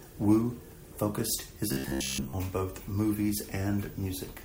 Wu focused his attention on both movies and music.